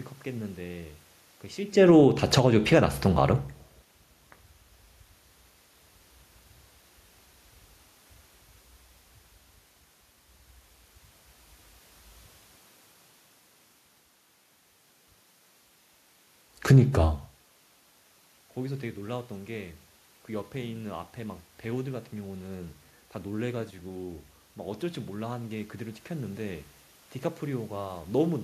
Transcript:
유리컵 깼는데 그 실제로 다쳐가지고 피가 났었던 거 알아? 그니까. 거기서 되게 놀라웠던 게 그 옆에 있는 앞에 막 배우들 같은 경우는 다 놀래가지고 막 어쩔 줄 몰라 하는 게 그대로 찍혔는데 디카프리오가 너무